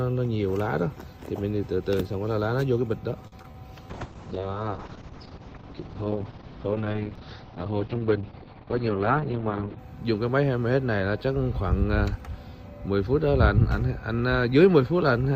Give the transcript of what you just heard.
nó nhiều lá đó thì mình thì từ từ xong rồi lá nó vô cái bịch đó đó hồ hồ này là hồ trung bình có nhiều lá nhưng mà dùng cái máy 20 hết này là chắc khoảng 10 à, phút đó là anh anh, anh à, dưới 10 phút là anh,